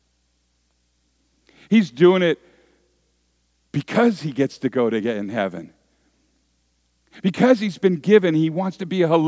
He's doing it because he gets to go to get in heaven. Because he's been given, he wants to be a